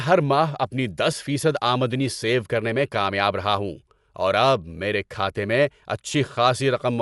ہر ماہ اپنی دس فیصد آمدنی سیو کرنے میں کامیاب رہا ہوں اور اب میرے کھاتے میں اچھی خاصی رقم